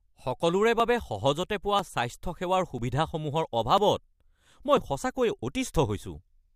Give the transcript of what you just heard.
সকলোৰে বাবে সহজতে পোৱা স্বাস্থ্যসেৱাৰ সুবিধাসমূহৰ অভাৱত মই সঁচাকৈয়ে অতিষ্ঠ হৈছোঁ।